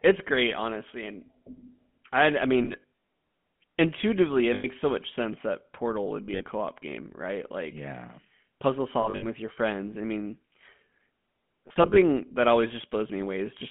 it's great, honestly, and I I mean, intuitively, it makes so much sense that Portal would be a co-op game, right? Like, yeah, puzzle solving with your friends. I mean, something that always just blows me away is just